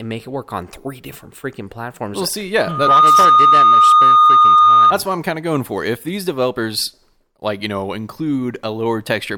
make it work on three different freaking platforms. Well, see, yeah, that, Rockstar did that in their spare freaking time. That's what I'm kind of going for. If these developers like you know include a lower texture